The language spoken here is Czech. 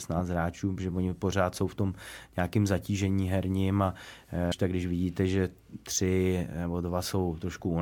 16 hráčů, protože oni pořád jsou v tom nějakým zatížení herním a eh, tak, když vidíte, že tři nebo dva jsou trošku